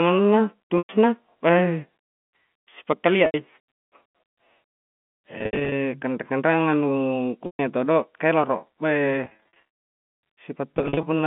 anunna tumis na sipa' kalia i kanre-kanreangang a nu kungaia todo keloro sipa' to injo punna